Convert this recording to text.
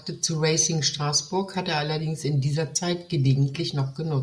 zu Racing Strasbourg hat er allerdings in dieser Zeit gelegentlich noch